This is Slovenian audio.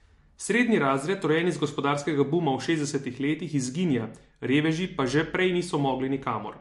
Srednji razred, rojen iz gospodarskega buma v šestdesetih letih, izginja, reveži pa že prej niso mogli nikamor.